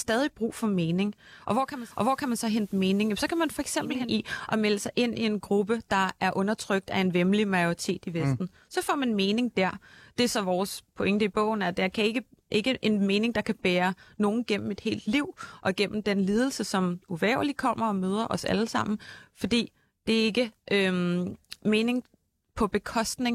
stadig brug for mening. Og hvor kan man så hente mening? så kan man for eksempel hente mening i at melde sig ind i en gruppe, der er undertrykt af en vemmelig majoritet i mm. Vesten. Mm. Så får man mening der. Det er så vores pointe i bogen, at der kan ikke ikke en mening, der kan bære nogen gennem et helt liv, og gennem den lidelse, som uværligt kommer og møder os alle sammen, fordi det er ikke øhm, mening på bekostning